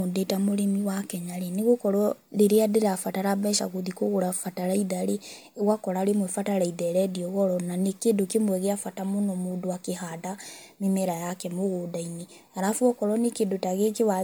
ndĩ ta mũrĩmi wa Kenya-rĩ, nĩgũkora rĩrĩa ndĩrabatara mbeca gũthiĩ kũgũra bataraitha-rĩ, ũgakora rĩmwe bataraitha ĩrendio goro na nĩ kĩndũ kĩmwe gĩa bata mũno mũndũ akĩhanda mĩmera yake mũgũnda-inĩ Alafu okorwo nĩ kĩndũ ta gĩkĩ